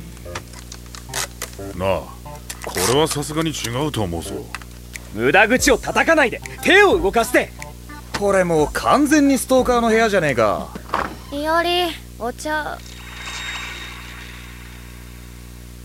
なあこれはさすがに違うと思うぞ無駄口を叩かないで手を動かしてこれもう完全にストーカーの部屋じゃねえかいおりお茶